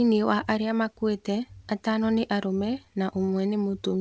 Thĩinĩ wa arĩa makuite atano nĩ arũme na ũmwe nĩ mũtumia